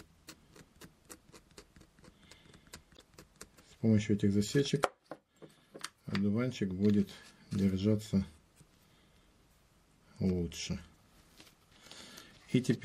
С помощью этих засечек одуванчик будет держаться лучше. И теперь